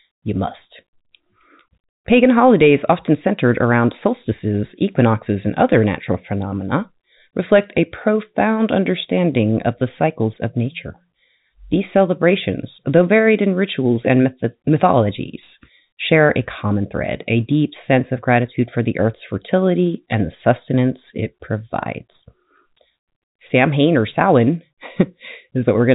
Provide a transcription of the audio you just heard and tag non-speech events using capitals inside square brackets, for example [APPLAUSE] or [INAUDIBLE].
You must. Pagan holidays often centered around solstices, equinoxes, and other natural phenomena, reflect a profound understanding of the cycles of nature. These celebrations, though varied in rituals and myth- mythologies, share a common thread a deep sense of gratitude for the earth's fertility and the sustenance it provides. Sam Hain or Samhain [LAUGHS] is what we're going